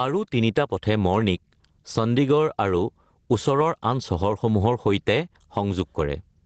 আৰু তিনিটা পথই মৰ্নিক চণ্ডিগড় আৰু ওচৰৰ আন চহৰসমূহৰ সৈতে সংযোগ কৰে।